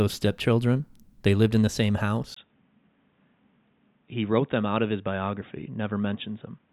those stepchildren. They lived in the same house he wrote them out of his biography, never mentions them.